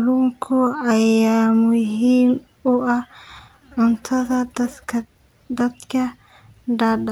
Kalluunka ayaa muhiim u ah cuntada dadka da'da